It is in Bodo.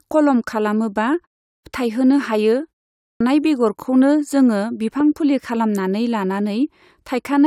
खलम खालामोबा थाइहोनो हायो जानाय बेगरखौनो जोङो बिफां फुलि खालामनानै लानानै थाइखानाय